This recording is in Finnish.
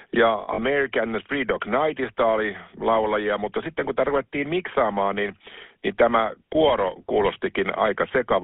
ja American Free Dog Nightista oli laulajia, mutta sitten kun tämä ruvettiin miksaamaan, niin, niin tämä kuoro kuulostikin aika sekavalta